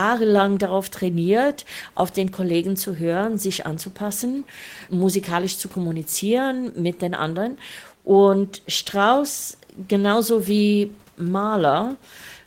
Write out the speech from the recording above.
jahrelang darauf trainiert, auf den Kollegen zu hören, sich anzupassen, musikalisch zu kommunizieren mit den anderen. Und Strauss, genauso wie Maler,